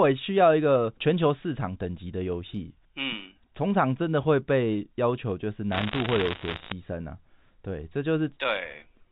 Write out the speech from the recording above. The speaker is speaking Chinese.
果需要一个全球市场等级的游戏，嗯，通常真的会被要求，就是难度会有所牺牲啊。对，这就是对，